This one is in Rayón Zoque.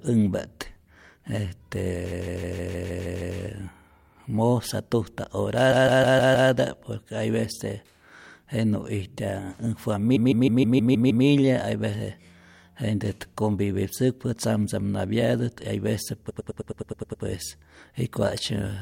änhpa't estee mojsa, tujta orata'p, por que hay veces jenä ijtyaj äj familia, hay veces jentyät convivitzäkpa, tzamtzamnapyatät y hay veces pues jiko'ajtzye